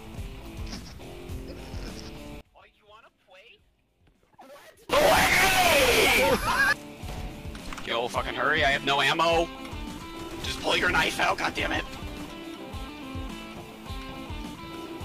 Oh, you wanna play? Let's play! Yo, fucking hurry, I have no ammo. Just pull your knife out, God damn it!